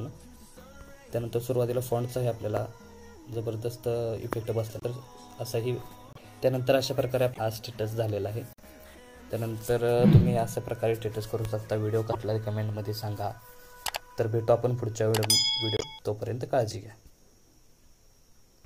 त्यानंतर सुरुवातीला हे आपल्याला जबरदस्त इफेक्ट बसलेला असाही बसलेला आहे त्यानंतर अशा प्रकारे आपला आज स्टेटस झालेला आहे त्यानंतर तुम्ही अशा प्रकारे स्टेटस करू शकता व्हिडिओ वाटला कमेंटमध्ये सांगा तर भेटू आपण पुढच्या व्हिडिओ व्हिडिओमध्ये तोपर्यंत काळजी घ्या